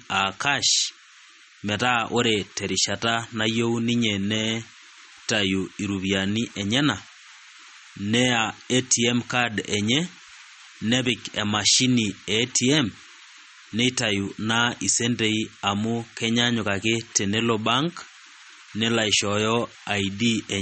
aacash metaa ore terishata nayieu ninye neitayu iropiyiani enyenak , neya ATM card enye , nepik emashini eATM , nitayu naa isentei amu kenyanyuk ake tenelo bank nelo aishooyo ID